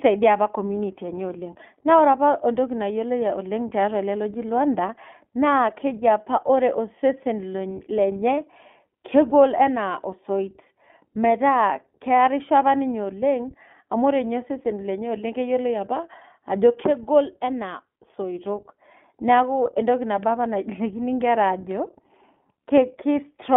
kisaidia apa oleng na ore apa entoki nayioloi teletungani oji luanda na keji apa ore osesen lenye kegol anaa osoiit amu ore apa osesen lenye na keyioloi ajo kegol anaa osoit enaa soitok entoki nabo apa najokini nkera ajo ketaa